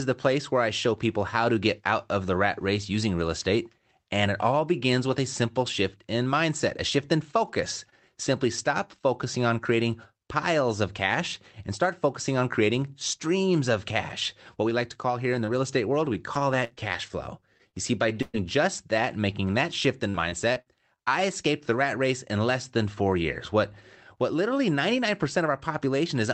the place where I show people how to get out of the rat race using real estate. And it all begins with a simple shift in mindset, a shift in focus. Simply stop focusing on creating piles of cash and start focusing on creating streams of cash. What we like to call here in the real estate world, we call that cash flow. You see, by doing just that, making that shift in mindset, I escaped the rat race in less than four years. What, what literally 99% of our population is